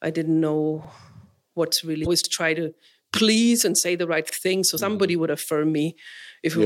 I didn't know what's really always try to please and say the right thing so somebody mm-hmm. would affirm me if it yeah.